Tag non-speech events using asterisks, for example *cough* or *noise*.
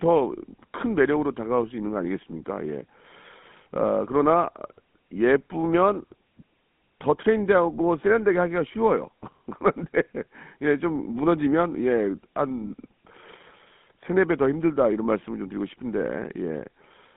더 큰 매력으로 다가올 수 있는 거 아니겠습니까? 예. 어, 그러나 예쁘면 더 트렌디하고 세련되게 하기가 쉬워요. *laughs* 그런데 예 좀 무너지면 예한 세네 배 더 힘들다 이런 말씀을 좀 드리고 싶은데 예.